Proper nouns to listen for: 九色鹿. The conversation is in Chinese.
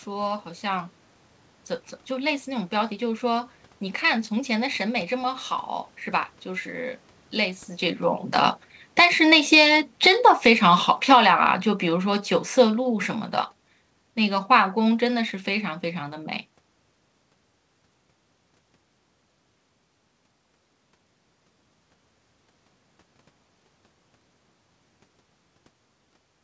说好像怎怎就类似那种标题，就是说你看从前的审美这么好，是吧？就是类似这种的，但是那些真的非常好漂亮啊，就比如说九色鹿什么的，那个画工真的是非常非常的美。